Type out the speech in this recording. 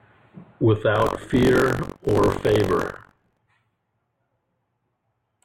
Without fear or favour.